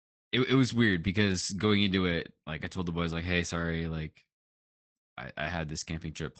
it, it was weird because going into it, like I told the boys, like, hey, sorry, like I, I had this camping trip